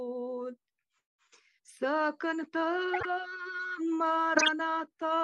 Să cântăm Maranata